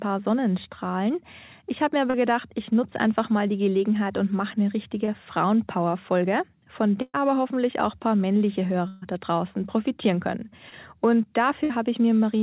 paar Sonnenstrahlen. Ich habe mir aber gedacht, ich nutze einfach mal die Gelegenheit und mache eine richtige Frauenpower-Folge von der aber hoffentlich auch ein paar männliche Hörer da draußen profitieren können. Und dafür habe ich mir Maria